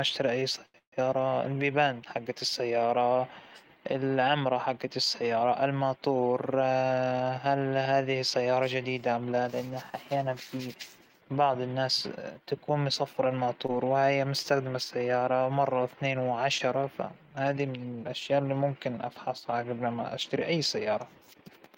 للسيارة أولل- للدراجة، ماتورها كيفه، العجلات كل شى فيها يكون تمام، ساوت حوادث من قبل ولالا، كيفها على الطريق ثابتة ولا تتهز، كل هاى الشغلات اللى بتاثر على على إختيارك للسيارة أو الدراجه.